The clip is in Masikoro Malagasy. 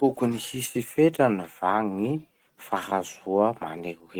Tokony hisy fetrany va gny fahazoa maneho